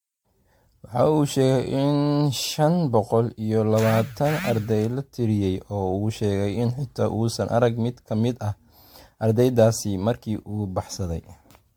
Waxa uu sheegay in shaan boqol iyo labataan arday la tiriyay oo uu sheegay in xitaa uusan arag mid ka mid ah ardaydaasi markii uu baxsaday.